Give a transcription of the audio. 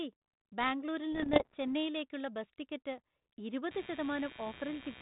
ബാംഗ്ലൂരിൽ നിന്ന് ചെന്നൈയിലേക്കുള്ള ബസ് ടിക്കറ്റ് ഇരുപത് ശതമാനം ഓഫറില്‍ കിട്ടി.